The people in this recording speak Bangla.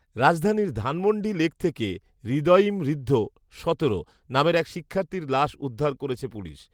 ﻿﻿﻿রাজধানীর ধানমন্ডি লেক থেকে হৃদয়ঈম ঋদ্ধ, সতেরো, নামের এক শিক্ষার্থীর লাশ উদ্ধার করেছে পুলিশ